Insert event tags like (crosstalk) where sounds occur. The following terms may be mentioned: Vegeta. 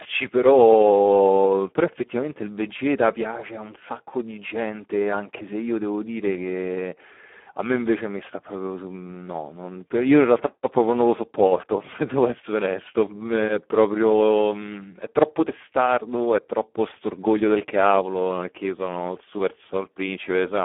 però, però effettivamente il Vegeta piace a un sacco di gente, anche se io devo dire che a me invece mi sta proprio su... No, non- per- io in realtà proprio non lo sopporto, (laughs) se devo essere onesto. Mm, È proprio... mm, È troppo testardo, è troppo storgoglio del cavolo, non è che io sono il super sono il principe, so,